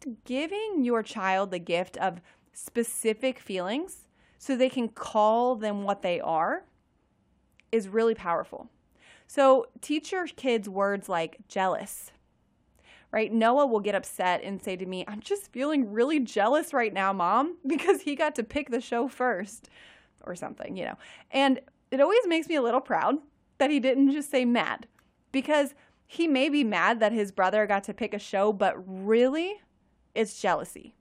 giving your child the gift of specific feelings so they can call them what they are is really powerful. So, teach your kids words like jealous, right? Noah will get upset and say to me, I'm just feeling really jealous right now, mom, because he got to pick the show first or something, you know. And it always makes me a little proud that he didn't just say mad because he may be mad that his brother got to pick a show, but really, it's jealousy